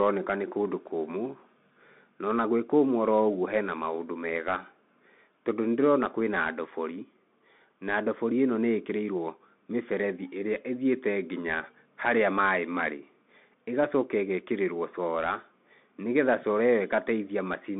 nĩkũroneka nĩ kũndũ kũmũ, na ona gwĩ kũmũ ũguo hena maũndũ mega tondũ nĩndĩrona kwĩna ndobori na ndobori ĩno nĩĩkĩrĩirwo mĩberethi ĩrĩa ĩthiĩte nginya harĩa maaĩ marĩ. ĩgacoka ĩgĩkĩrĩrwo sora nĩgetha sora ĩyo ĩgateithia macini